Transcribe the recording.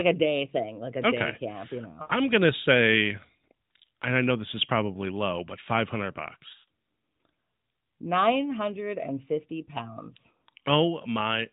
a day thing, like a okay. day camp. You know, I'm going to say, and I know this is probably low, but 500 bucks. 950 pounds. Oh my